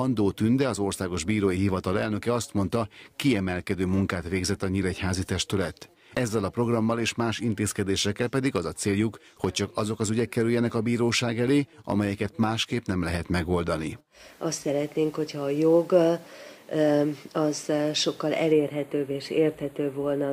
Handó Tünde, az Országos Bírói Hivatal elnöke azt mondta, kiemelkedő munkát végzett a Nyíregyházi testület. Ezzel a programmal és más intézkedésekkel pedig az a céljuk, hogy csak azok az ügyek kerüljenek a bíróság elé, amelyeket másképp nem lehet megoldani. Azt szeretnénk, hogyha a jog az sokkal elérhetőbb és érthető volna